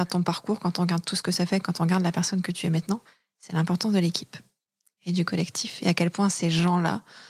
ton parcours, quand on regarde tout ce que ça fait, quand on regarde la personne que tu es maintenant, c'est l'importance de l'équipe et du collectif et à quel point ces gens-là